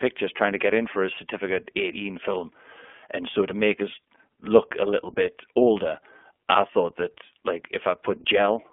pictures trying to get in for a certificate 18 film, and so to make us look a little bit older, I thought that like if I put gel